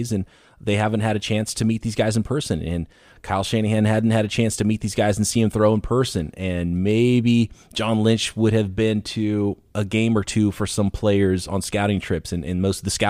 and they haven't had a chance to meet these guys in person. And Kyle Shanahan hadn't had a chance to meet these guys and see them throw in person. And maybe John Lynch would have been to a game or two for some players on scouting trips. And, and most of the